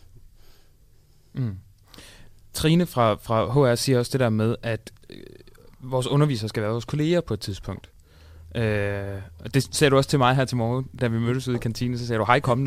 Mm. Trine fra, fra HR siger også det der med, at øh, vores undervisere skal være vores kolleger på et tidspunkt. Øh, og det sagde du også til mig her til morgen, da vi mødtes ude i kantinen, så sagde du, hej kommende